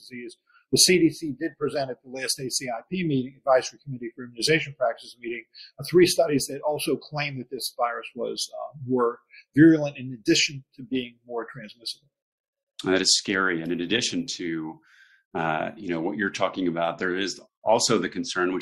disease. The CDC did present at the last ACIP meeting, Advisory Committee for Immunization Practices meeting, uh, three studies that also claimed that this virus was uh, more virulent in addition to being more transmissible. That is scary. And in addition to uh, you know what you're talking about, there is also the concern, which